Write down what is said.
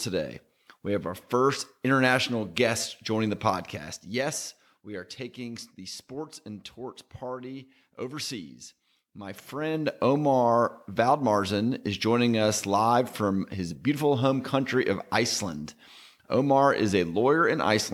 today. We have our first international guest joining the podcast. Yes, we are taking the Sports and Torts Party overseas. My friend Omar Valdimarsson is joining us live from his beautiful home country of Iceland. Omar is a lawyer in Iceland,